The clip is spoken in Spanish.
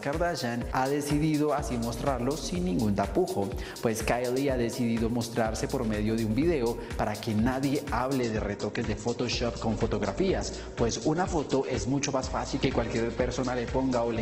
Kardashian, ha decidido así mostrarlo sin ningún tapujo, pues Kylie ha decidido mostrarse por medio de un video para que nadie hable de retoques de Photoshop con fotografías, pues una foto es mucho más fácil que cualquier persona le ponga o le